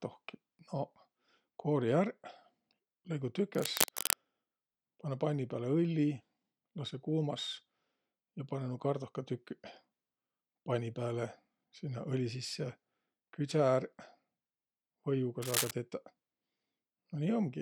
kardohkit? Noq, koori ärq, lõigu tükes, panõ panni pääle õlli, lasõ kuumas ja panõ nuuq kardohkatüküq panni pääle, sinnäq õli sisse, küdsä ärq. Võiuga saa ka tetäq. No nii umgiq.